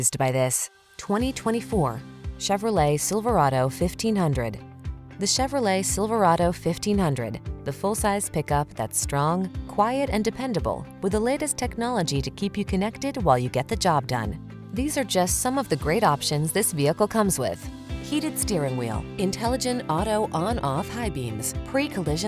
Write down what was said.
by this 2024 Chevrolet Silverado 1500. The Chevrolet Silverado 1500, the full-size pickup that's strong, quiet, and dependable, with the latest technology to keep you connected while you get the job done. These are just some of the great options this vehicle comes with. Heated steering wheel, intelligent auto on-off high beams, pre-collision